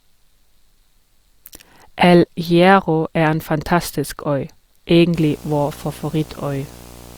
El Hierro er en fantastisk øy (egentlig vår favorittøy!).